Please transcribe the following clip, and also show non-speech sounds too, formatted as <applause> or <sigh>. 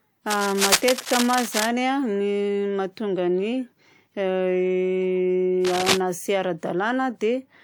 Matetika ma zany a ny mahatonga ny <hesitation> anona tsy ara-dalàna dia